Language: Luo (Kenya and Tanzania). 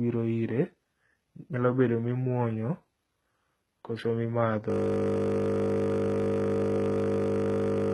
mobiro ire, nyalo bedo mimuonyo koso mimadho.